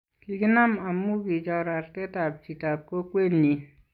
kikiknam amu kichor artetab chitab kokwenyin.